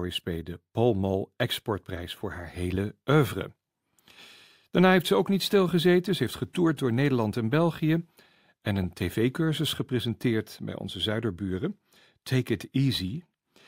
Spee de Paul Mol Exportprijs voor haar hele oeuvre. Daarna heeft ze ook niet stilgezeten. Ze heeft getoerd door Nederland en België en een tv-cursus gepresenteerd bij onze zuiderburen, Take It Easy.